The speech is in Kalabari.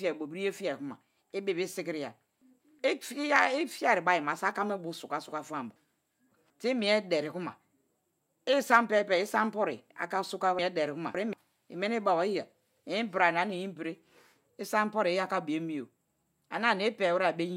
fiye, bobiri iye fiye kuma ibibi isikiriya ifiya buarima so aka me̱ bio sukasuka fam imie deri kuma, i̱ isan pei pei isan impori aka suka we̱re̱ imie deri kuma imeni beba iya imbraa ania-nia imbree isan impori iya ka bio emi o. Anani ipei bo̱